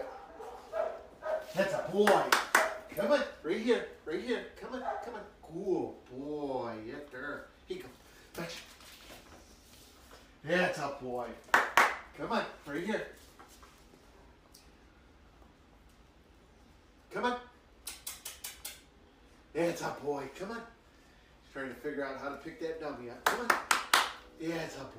That's a boy. Come on, right here, right here. Come on, come on. Cool boy, yeah, there. He come. Fetch. That's a boy. Come on, right here. Come on it's a boy. Come on. He's trying to figure out how to pick that dummy up. Come on. Yeah, it's a boy.